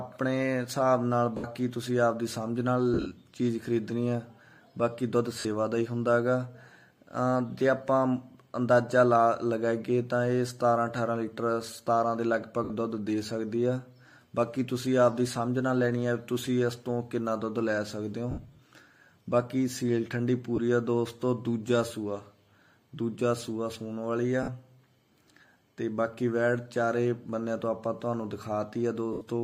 ਆਪਣੇ ਹਿਸਾਬ ਨਾਲ ਬਾਕੀ ਤੁਸੀਂ ਆਪਦੀ ਸਮਝ ਨਾਲ ਚੀਜ਼ ਖਰੀਦਣੀ ਆ ਬਾਕੀ ਦੁੱਧ ਸੇਵਾ ਦਾ ਹੀ ਹੁੰਦਾਗਾ ਜੇ ਆਪਾਂ ਅੰਦਾਜ਼ਾ ਲਗਾਈਏ ਤਾਂ ਇਹ 17 18 ਲੀਟਰ 17 ਦੇ ਲਗਭਗ ਦੁੱਧ ਦੇ ਸਕਦੀ ਆ ਬਾਕੀ ਤੁਸੀਂ ਆਪਦੀ ਸਮਝ ਨਾਲ ਲੈਣੀ ਆ ਤੁਸੀਂ ਇਸ ਤੋਂ ਕਿੰਨਾ ਦੁੱਧ ਲੈ ਸਕਦੇ ਹੋ ਬਾਕੀ ਸੀਲ ਠੰਡੀ ਪੂਰੀ ਆ ਦੋਸਤੋ ਦੂਜਾ ਸੂਆ ਦੂਜਾ ਸੂਆ ਸੂਣ ਵਾਲੀ ਆ ਤੇ ਬਾਕੀ ਵੈੜ ਚਾਰੇ ਬੰਨਿਆਂ ਤੋਂ ਆਪਾਂ ਤੁਹਾਨੂੰ ਦਿਖਾਤੀ ਆ ਦੋਸਤੋ